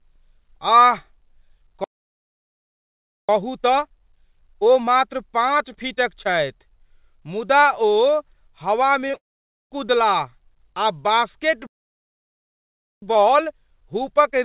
आह, कहू तँ, ओ मात्र पाँच फीटक छथि मुदा ओ हवामे कूदलाह आ बास्केटबॉल हुपक